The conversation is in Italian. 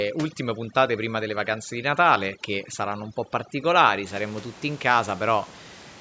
ultime puntate prima delle vacanze di Natale, che saranno un po' particolari, saremo tutti in casa, però